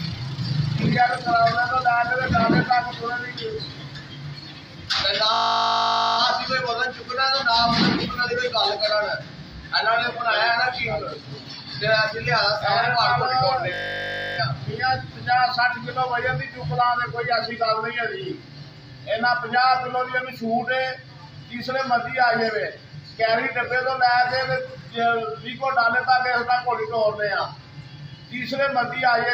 ਠੀਕ ਹੈ ਕਰਾਉਣਾ ਤਾਂ ਡਾਂਡੇ ਦੇ ਡਾਂਡੇ ਤੱਕ ਸੁਣੇ ਨਹੀਂ ਨਾ ਸੀ ਕੋਈ ਵਜ਼ਨ ਚੁੱਕਣਾ ਤਾਂ ਨਾ ਬਦਨ ਚੁੱਕਣਾ ਦੀ ਕੋਈ ਗੱਲ ਕਰਨਾ ਇਹਨਾਂ ਨੇ ਬਣਾਇਆ ਨਾ ਕੀ ਜਿਹੜਾ ਅਸੀਂ ਲਿਆਦਾ ਸਾਰੇ ਭਾਰ ਕੋਲ ਕੋਲੇ ਆ 50 60 ਕਿਲੋ ਵਜਨ ਦੀ ਚੁਕਲਾ ਦੇ ਕੋਈ ਐਸੀ ਗੱਲ ਨਹੀਂ ਹੈ ਜੀ ਇਹਨਾਂ 50 ਕਿਲੋ ਦੀ ਇਹਨੂੰ ਛੂਟ ਹੈ ਤੀਸਰੇ ਮਰਜ਼ੀ ਆ ਜਾਵੇ ਕੈਰੀ ਡੱਬੇ ਤੋਂ ਲੈ ਕੇ ਤੇ ਲੀਕੋ ਡਾਲੇ ਤੱਕ ਇਸ ਦਾ ਕੋਲੀ ਤੋੜਦੇ ਆ ਤੀਸਰੇ ਮਰਜ਼ੀ ਆ ਜਾਵੇ